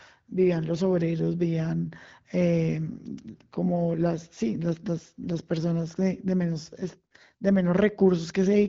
vivían los obreros, vivían eh, como las, sí, las, las, las personas de, de menos es- de menos recursos que se